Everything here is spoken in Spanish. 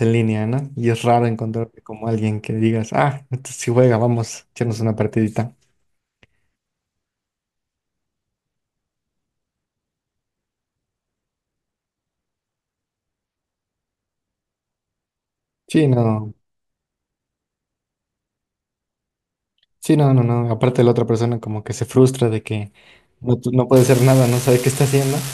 en línea, ¿no? Y es raro encontrarte como alguien que digas, ah, entonces sí juega, vamos a echarnos una partidita. Sí, no, sí, no, no, no. Aparte la otra persona como que se frustra de que no, tu- no puede hacer nada, no sabe qué está haciendo,